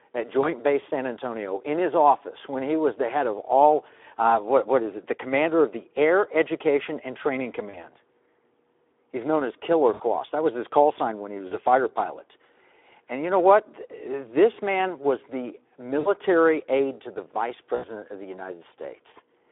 at Joint Base San Antonio in his office when he was the head of all, uh, what, what is it, the commander of the Air Education and Training Command. He's known as Killer Kwast. That was his call sign when he was a fighter pilot. And you know what? This man was the military aide to the Vice President of the United States.